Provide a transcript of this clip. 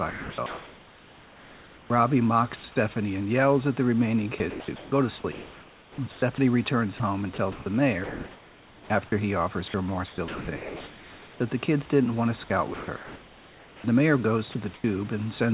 by herself. Robbie mocks Stephanie and yells at the remaining kids to go to sleep. Stephanie returns home and tells the mayor, after he offers her more silly things, that the kids didn't want to scout with her. The mayor goes to the tube and sends